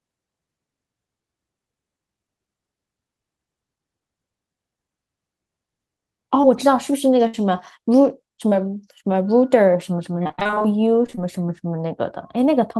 哦，我知道，是不是那个什么 Ru 什么什么 Ruder 什么什么的 LU 什么什么什么那个的？哎，那个他